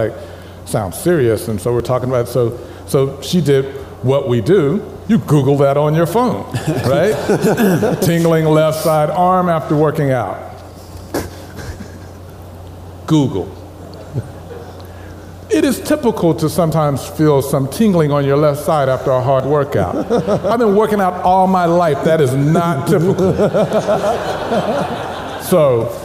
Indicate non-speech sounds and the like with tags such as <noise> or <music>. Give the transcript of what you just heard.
like, sounds serious. And so we were talking about it. So, so she did what we do. You Google that on your phone, <laughs> right? Tingling left side arm after working out. Google. It is typical to sometimes feel some tingling on your left side after a hard workout. <laughs> I've been working out all my life. That is not typical. so